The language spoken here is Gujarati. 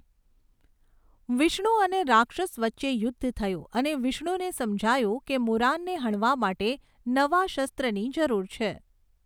વિષ્ણુ અને રાક્ષસ વચ્ચે યુદ્ધ થયું અને વિષ્ણુને સમજાયું કે મુરાનને હણવા માટે નવા શસ્ત્રની જરૂર છે.